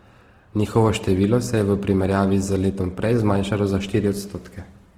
Njihovo število se je v primerjavi z letom prej zmanjšalo za štiri odstotke.